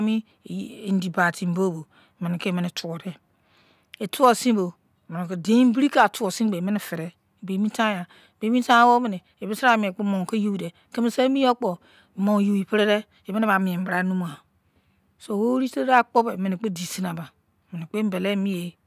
amu indi ba timibobo minike emini you dei etousinbo emiki dein biri ka tou sin kpo emi efide but benni time nyan bemi time a womini ebisibra ke emumiekpo bai mou keyoude kemisei emiyokpo mou keyou kon aki epiride emimi ba mie mini bra numuwa so oruseri akpo be minekpo disenai ba minikpo embele mi eh.